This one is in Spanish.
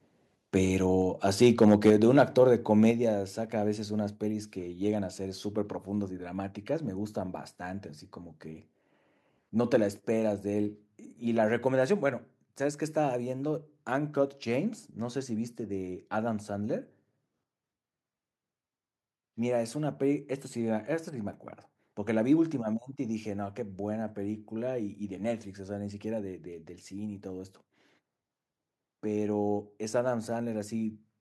Pero así, como que de un actor de comedia saca a veces unas pelis que llegan a ser súper profundas y dramáticas, me gustan bastante, así como que no te la esperas de él. Y la recomendación, bueno, ¿sabes qué estaba viendo? Uncut James, no sé si viste de Adam Sandler. Mira, es una peli, esto sí, esto sí me acuerdo, porque la vi últimamente y dije, no, qué buena película, y, y de Netflix, o sea, ni siquiera de, de- del cine y todo esto. Pero es Adam Sandler así,